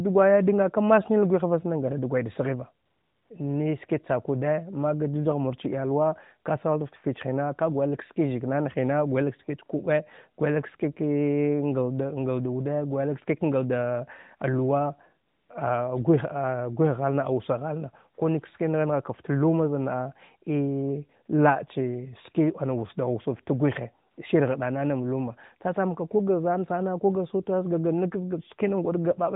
Dgwaya di nga ka mas nil gwith va zane nga da dgway da sghiva niski cha kuwude mak ga jijagh mur cha iyalwa ka sau dafta fich hina ka gwil ka ski zik na na hina gwil kashich kuɓe gwil ka ski kii ngal da wude gwil ka ski ke ka ngal dailuwa a gwith ghai na a wusa ghal na kunik cha ski ngha ngha kafta luma zan na’a ei la’a che ski ana wus dawusa wudfte gwihe shir ghdana nam luma cha-cham ka kuga zan sana kuga suta zhaha nik zga skina ngu aud ga bab